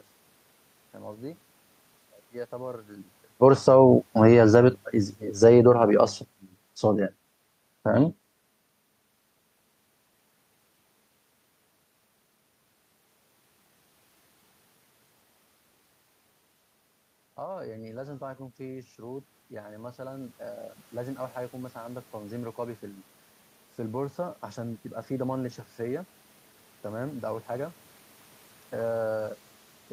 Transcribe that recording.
فاهم قصدي؟ دي يعتبر البورصه وهي ازاي بت- ازاي دورها بيأثر في الاقتصاد يعني فاهم؟ اه يعني لازم طبعا يكون في شروط يعني مثلا آه، لازم اول حاجه يكون مثلا عندك تنظيم رقابي في ال- في البورصه عشان تبقى في ضمان للشفافيه تمام ده اول حاجه آه